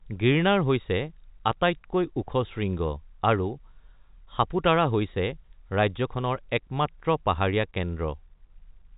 গিৰ্নাৰ হৈছে আটাইতকৈ ওখ শৃংগ, আৰু সাপুতাৰা হৈছে ৰাজ্যখনৰ একমাত্ৰ পাহাৰীয়া কেন্দ্ৰ (পাহাৰৰ শিখৰত থকা ৰিজৰ্ট)।